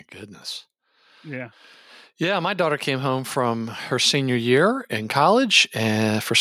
goodness. Yeah. Yeah, my daughter came home from her senior year in college and eh, for